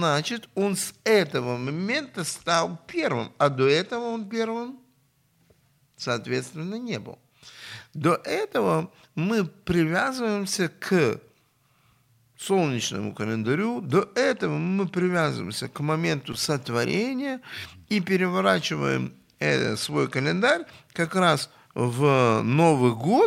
значит, он с этого момента стал первым, а до этого он первым соответственно, не был. До этого мы привязываемся к солнечному календарю, до этого мы привязываемся к моменту сотворения и переворачиваем э, свой календарь как раз в Новый год